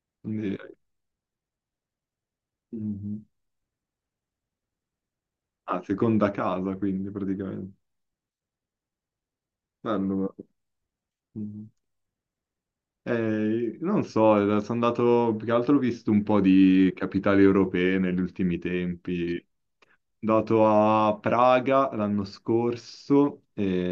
Quindi- Mhm. Ah, seconda casa quindi praticamente. Bello. bello. Mhm. Eh, non so, sono andato, più che altro ho visto un po' di capitali europee negli ultimi tempi. Sono Andato a Praga l'anno scorso, eh,